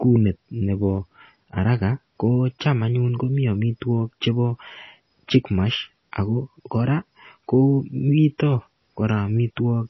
kolok araka ko cham anyun komii amitwokik chebobchick mash ak ko kora komiten amitwokik